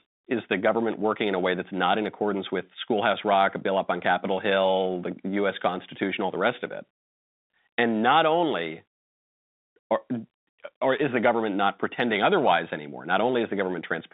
is the government working in a way that's not in accordance with Schoolhouse Rock, a bill up on Capitol Hill, the U.S. Constitution, all the rest of it? And not only are, or is the government not pretending otherwise anymore? Not only is the government transparent